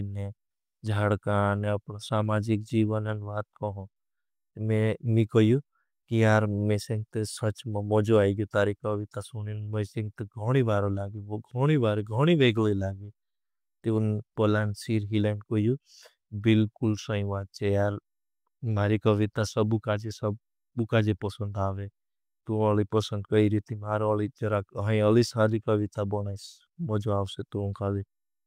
जडका, सामाजिक जीवनन वाद कोँगो। मी कोयू की यार मेशिंख ते सच मज़ू आईगी। तारी कविता सूने मेशिंख ते गहनी बारो लागी। मारी कविता सब काजे पसंद आओगे। तुम्हारी पसंद काईरी, तुम्हारी अलिए साधी कविता बनाईश। मज़ू आओगे तुम्हारी कविता सूने मेशिंख ते गहनी बारो लागी।